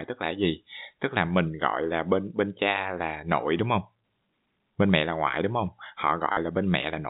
tức là gì tức là mình gọi là bên bên cha là nội đúng không bên mẹ là ngoại đúng không họ gọi là bên mẹ là